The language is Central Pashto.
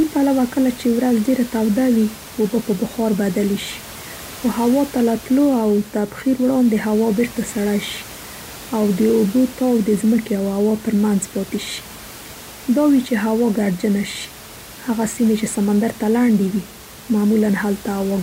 پلوه کله چې ورځ ډېره توده وي اوبه په بخار بدلې شي، خو هوا ته له تلو او تبخیر وړاندې هوا بېرته سړه شي او د اوبو تاو د ځمکې او هوا تر منځ پاتې شي. دا وي چې هوا ګردجنه کړي. هغه سیمې چې سمندر ته لنډې وي معمولا هلته هوا